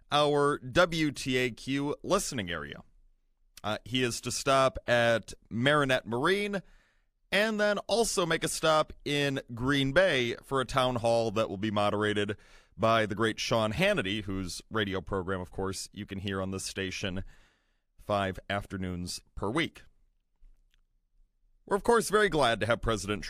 our WTAQ listening area. Uh, he is to stop at Marinette Marine and then also make a stop in Green Bay for a town hall that will be moderated by the great Sean Hannity, whose radio program, of course, you can hear on this station five afternoons per week. We're, of course, very glad to have President